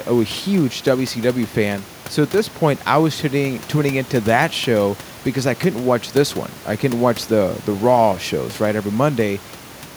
a, huge WCW fan, so at this point I was tuning tuning into that show because I couldn't watch this one. I couldn't watch the the Raw shows right every Monday,